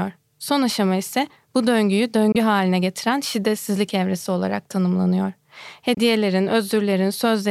Son aşama ise bu döngüyü döngü haline getiren şiddetsizlik evresi olarak tanımlanıyor. Hediyelerin, özürlerin, sözlerin